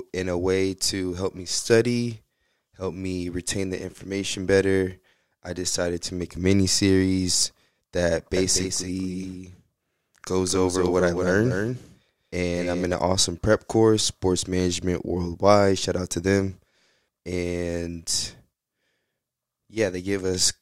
in a way to help me study, help me retain the information better I decided to make a mini series that basically goes over what I learned. And I'm in an awesome prep course, Sports Management Worldwide. Shout out to them. And yeah, they give us